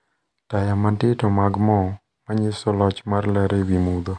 Taya matindo mag mo manyiso loch mar ler ewi mudho.